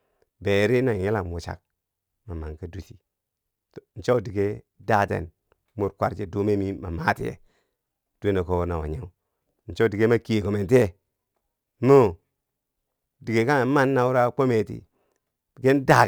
beri na nyilam wuchak ma manki dutti cho. dige daten mor kwarche dume mi matiye dweneko wo na wonyeu, cho dige ma kiye kumen tiye, mo dige kanghe man naworo a kumye ti, kin daaken